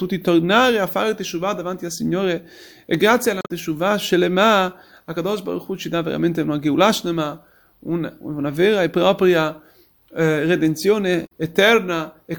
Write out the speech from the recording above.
tutti tornare a fare teshuva davanti al Signore e grazie alla teshuva, Shelema, Akadosh Baruch Hu ci dà veramente una Geulah Shlema, una, una vera e propria eh, redenzione eterna e